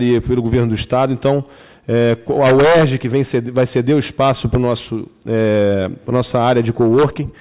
e pelo Governo do Estado. Então, é, a UERJ que vem ceder, vai ceder o espaço para, o nosso, é, para a nossa área de coworking.